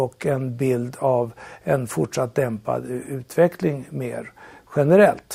och en bild av en fortsatt dämpad utveckling mer generellt.